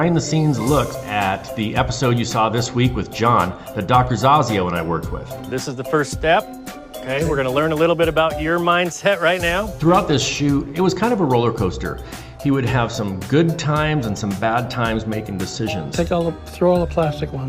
behind-the-scenes looks at the episode you saw this week with John that Dr. Zasio and I worked with. This is the first step. Okay, we're going to learn a little bit about your mindset right now. Throughout this shoot, it was kind of a roller coaster. He would have some good times and some bad times making decisions. Take all the, throw all the plastic ones.